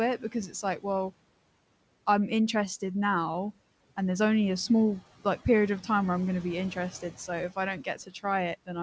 bit because it's like, well, I'm interested now, and there's only a small like period of time where I'm going to be interested. So if I don't get to try it, then I